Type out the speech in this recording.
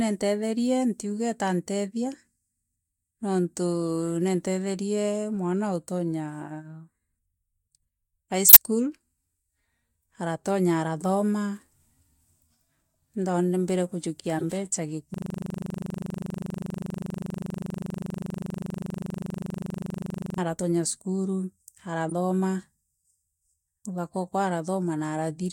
nanrethererie ntiûga itanethia nontû nianretherie mwana aûtonya high school aratonya arathoma mûthaka okwa orathoma arathiria